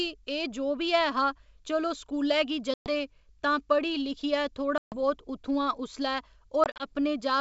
एह् जो बी ऐ हा चलो स्कूलै गी जंदे तां पढ़ी लिखियै थोड़ा बोह्‌त उत्थुआं उसलै होर अपने